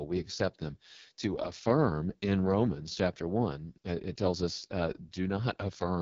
We accept them. To affirm in Romans chapter 1, uh, it, tells us uh, do not affirm